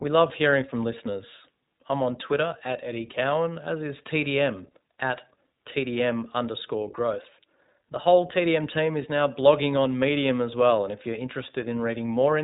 We love hearing from listeners. I'm on Twitter at Eddie Cowan, as is TDM at TDM underscore growth. The whole TDM team is now blogging on Medium as well, and if you're interested in reading more